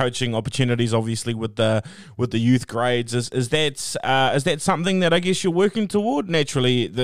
coaching opportunities, obviously with the with the youth grades. Is is that uh, is that something that I guess you're working toward? Naturally, the